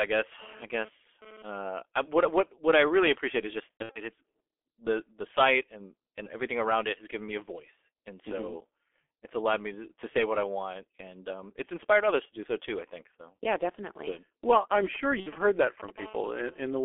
i guess i guess uh I, what what what i really appreciate is just that it, it's the the site and and everything around it has given me a voice and so mm-hmm. it's allowed me to, to, say what i want and um it's inspired others to do so too i think so yeah definitely well i'm sure you've heard that from people in, in the